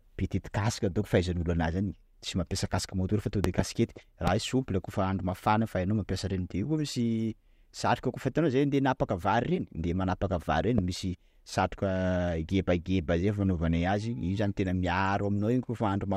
petite casque donc fahaizan'olo anazy zany! _x000D_ Tsy mapiasa caque moto fa to de kaskety; raha io souple kôfa andro mafana efa hainao mampiasa reny; de eo koa misy satroka kôfa hitanao zahay refa andeha manapaka vary reny? _x000D_ Andeha manapaka vary reny misy satroka gebageba zay fanovanay azy! _x000D_ Io zany tena miaro aminao io kôfa andro